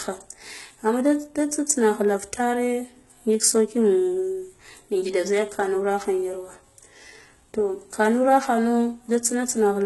kha amma da de tsin tsina ka lava tare ngik soki in giɗa ziya kanurakha in yarwa toh kanura khano da tsina tsina